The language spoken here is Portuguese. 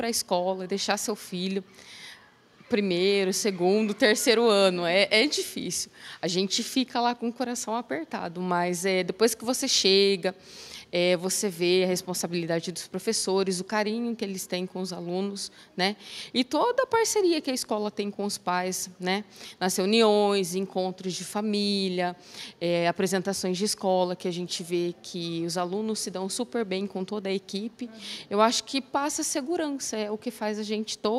a escola, e deixar seu filho primeiro, segundo, terceiro ano. É, é, difícil. A gente fica lá com o coração apertado, mas é, depois que você chega, é, você vê a responsabilidade dos professores, o carinho que eles têm com os alunos, né? E toda a parceria que a escola tem com os pais, né? Nas reuniões, encontros de família, é, apresentações de escola, que a gente vê que os alunos se dão super bem com toda a equipe. Eu acho que passa segurança, é o que faz a gente todo